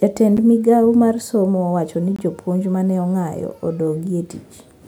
Jatend migao mar somo owacho ni jopuoj mane ong`anyo odogi e tich